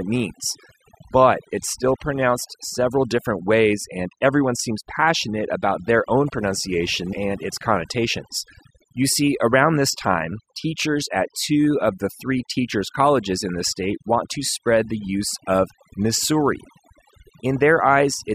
it means, but it's still pronounced several different ways, and everyone seems passionate about their own pronunciation and its connotations. You see, around this time, teachers at two of the three teachers' colleges in the state want to spread the use of Missouri. In their eyes,